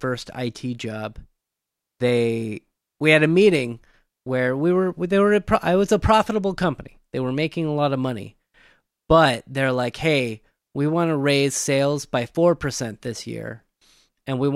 first IT job, they we had a meeting where we were they were I was a profitable company. They were making a lot of money. But they're like, "Hey, we want to raise sales by 4% this year and we